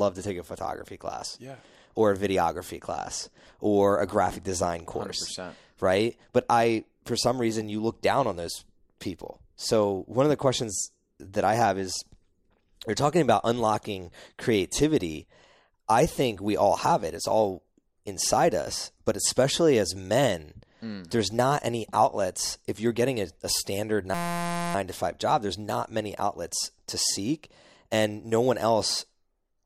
loved to take a photography class yeah or a videography class or a graphic design course 100%. right but i for some reason you look down on those people so one of the questions that i have is you're talking about unlocking creativity. I think we all have it. It's all inside us, but especially as men, mm. there's not any outlets. If you're getting a, a standard nine to five job, there's not many outlets to seek, and no one else